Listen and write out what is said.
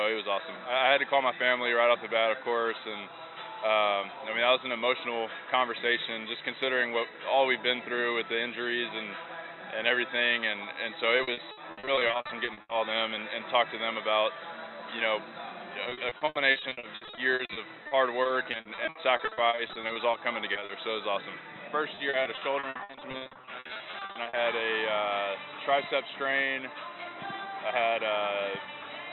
it was awesome. I had to call my family right off the bat, of course, and um, I mean that was an emotional conversation, just considering what all we've been through with the injuries and and everything, and and so it was really awesome getting to call them and, and talk to them about you know a, a, culmination of just years of hard work and, and sacrifice, and it was all coming together. So it was awesome. First year I had a shoulder impingement. Okay. Then I had a uh, tricep strain. I had uh,